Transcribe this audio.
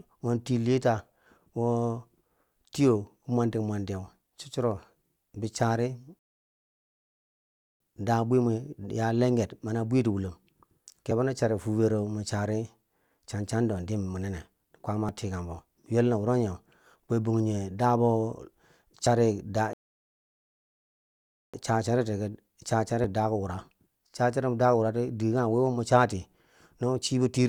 won tii lita wo tii tini ki mwanti mwanti ye cho cho ro bi chari da bumo ya lenger mana bwiye ti wulom kebo na chari fube ro mun chari chan chan do wo dim munenew kwama a tika bo biywel nwa wuroye bwe banjige da bo cha ri da cha chari daki wura cha chari mun da ki wura ri didikage wi mo cha ti no chibo tiri.